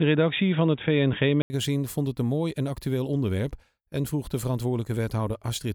redactie van het VNG-magazine vond het een mooi en actueel onderwerp en vroeg de verantwoordelijke wethouder Astrid